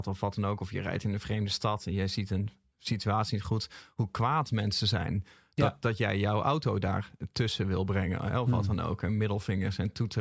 of wat dan ook. Of je rijdt in een vreemde stad en jij ziet een situatie niet goed. Hoe kwaad mensen zijn. Dat, dat jij jouw auto daar tussen wil brengen. of wat hmm. dan ook. En middelvingers en toeteren.